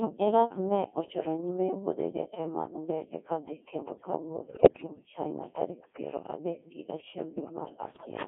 Iran ne ochoro nyime wuodhe ge te mag ndeke kadhi kendo kawuok e piny China tarik piero adek gi achiel dwe mar achiel